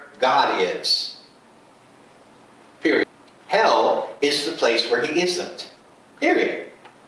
God is. Period. Hell is the place where he isn't. Period